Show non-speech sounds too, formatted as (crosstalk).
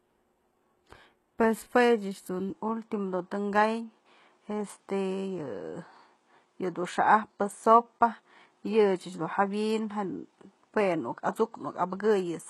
Pues ëch ultimo dun tën ka'ay, este (hesitation) yë dun xa'ajpë sopa, yë ëch dun jawi'in jue nuk at'suk nuk apëkëy yë